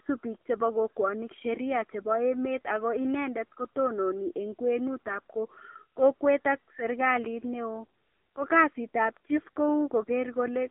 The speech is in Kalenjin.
biik chebo kokwonik Sheria chebo emet ako inendet kotononi eng' kwenutab kokwet ak serikalit neo ko kasitab chief kou koker kole